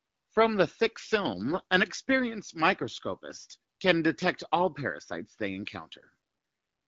From the thick film, an experienced microscopist can detect all parasites they encounter.